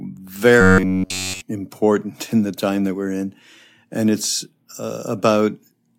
very much important in the time that we're in, and it's uh, about